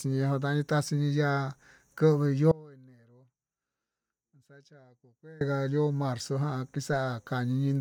taxñiá, andá taxhini ya'á koño yo'ó kuengá yo'ó marzo ján kixa'a xa'a kañii